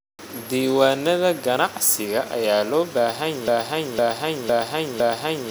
Diiwaanada ganacsiga ayaa loo baahan